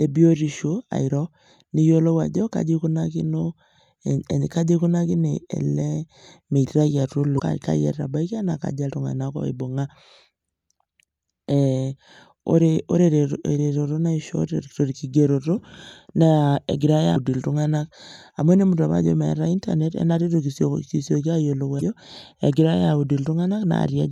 le biyotisho airo, niyiolou ajo kaji aikunakino kaji eikunakine ele meitai atua olosho, kaji etabaikia naa kaja iltung'anak oibung'a. ore tere eretoto naishoo torkigeroto naa egirae awud iltung'anak, amu tenemutu apa ajo meetae internet eitu kisioki ayiolou ajo egirae awud iltung'anak naa tiaji